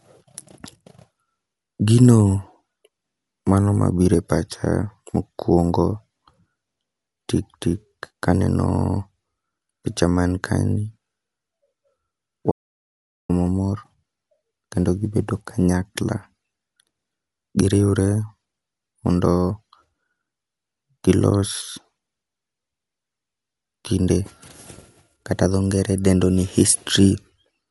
Gino mano ma bire pacha mokwongo tik tik kaneno picha man kae ni, wanya ma mor kendo gibedo kanyakla. Giriwre mondo gilos kinde kata dho ngere dendo ni history,